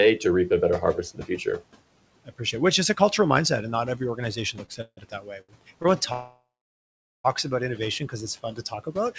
to reap a better harvest in the future I appreciate it, which is a cultural mindset, and not every organization looks at it that way. Everyone talks about innovation because it's fun to talk about. Doing it has a whole other set of